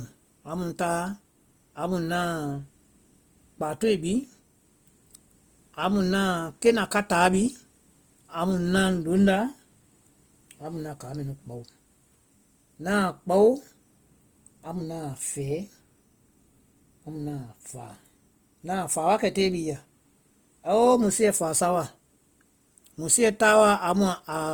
mu, amu ŋ táa amu naa kpatoe bi, amu naa keŋnakatáa bi, amu na ŋ loŋnda, amu na kaa mɛnu kpao, naa a kpao, amu na a fɛɛ, amu na a faa, na a faa wakɛ tée bhia, hoo musuɛ fáa sawa, musuɛ táwa amu a